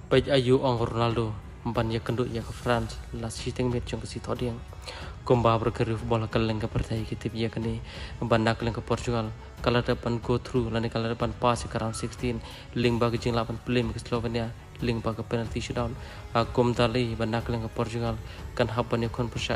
Baik ayu ong Ronaldo empan ya kenduk ya ke France la shiteng met jong ke sito diang komba bergeri bola keleng ke percaya kitip ya kene mban nak ke Portugal kala depan go through lani kala depan pass ke round 16 link ke jing 8 pelim ke Slovenia ling ke penalty shootout akom tali empan nak keleng ke Portugal kan hapan ya kon percaya